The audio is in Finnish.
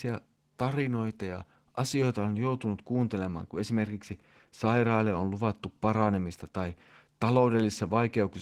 tarinoita ja asioita on joutunut kuuntelemaan, kun esimerkiksi sairaille on luvattu paranemista tai taloudellisissa vaikeuksissa